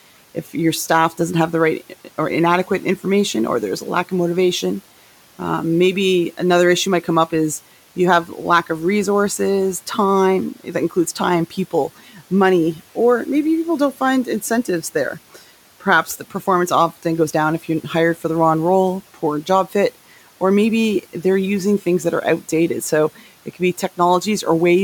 if your staff doesn't have the right or inadequate information or there's a lack of motivation. Um, maybe another issue might come up is you have lack of resources, time, that includes time, people, money, or maybe people don't find incentives there. Perhaps the performance often goes down if you're hired for the wrong role, poor job fit, or maybe they're using things that are outdated. So it could be technologies or ways